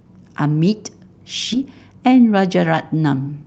Amit Shivaji and Rajaratnam